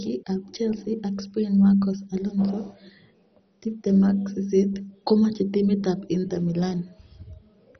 ab Chelsea ak Spain Marcos Alonso, 28 komoche timit ab Inter Milan.